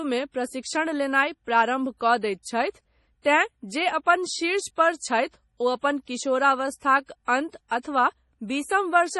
आयुमे प्रशिक्षण लेनाय प्रारम्भ कऽ दैत छथि तैँ जे अपन शीर्ष पर छथि ओ अपन किशोरावस्थाक अन्त अथवा बीसम वर्षक